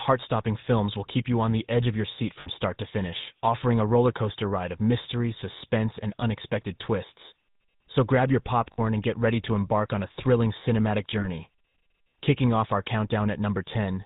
heart stopping films will keep you on the edge of your seat from start to finish, offering a roller coaster ride of mystery, suspense, and unexpected twists. So grab your popcorn and get ready to embark on a thrilling cinematic journey. Kicking off our countdown at number 10